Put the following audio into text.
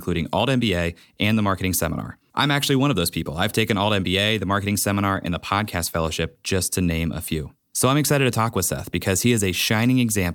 including altMBA and the marketing seminar. I'm actually one of those people. I've taken Alt MBA, the marketing seminar, and the podcast fellowship, just to name a few. So I'm excited to talk with Seth because he is a shining example